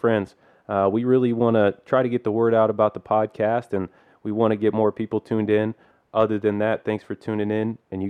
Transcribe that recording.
friends. Uh, we really want to try to get the word out about the podcast and we want to get more people tuned in. Other than that, thanks for tuning in, and you